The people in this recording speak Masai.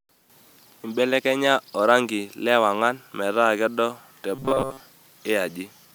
ibelekenya orangi le ewangan metaa kedo teboo iaaji